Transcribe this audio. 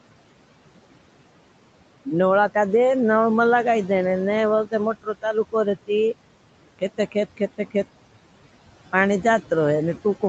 नोला का दे नल में लगाई देने वोलते मट्रो तालु कोरेती खेत खेत खेत खेत पानी जात रहे ने तूको